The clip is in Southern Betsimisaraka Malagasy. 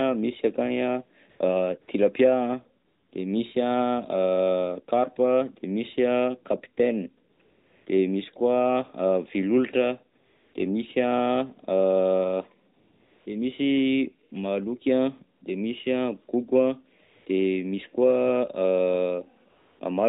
an, misy akagny an tilapia, de misy an a carpe, de misy an capitaine de misy koa a vilolitra de misy an, a de misy mahaloky an, de misy an gogo an, de misy koa an amalogna.